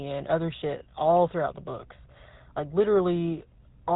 and other shit all throughout the books. Like, literally,